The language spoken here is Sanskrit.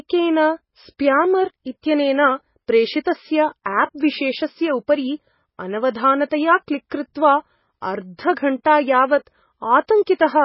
एकेन स्प्यामर् इत्यनेन प्रेषितस्य आप् विशेषस्य उपरि अनवधानतया क्लिक् कृत्वा अर्धघण्टा यावत् आतङ्कितः